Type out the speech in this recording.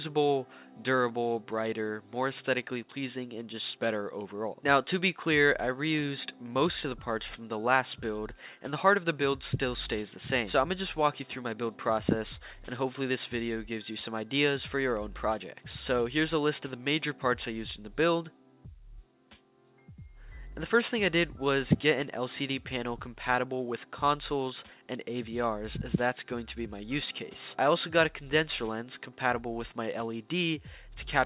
usable, durable, brighter, more aesthetically pleasing, and just better overall. Now, to be clear, I reused most of the parts from the last build, and the heart of the build still stays the same. So I'm going to just walk you through my build process, and hopefully this video gives you some ideas for your own projects. So here's a list of the major parts I used in the build. And the first thing I did was get an LCD panel compatible with consoles and AVRs as that's going to be my use case. I also got a condenser lens compatible with my LED to capture